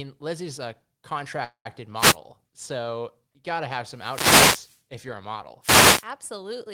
Lizzie's a contracted model, so you gotta have some outfits if you're a model. Absolutely.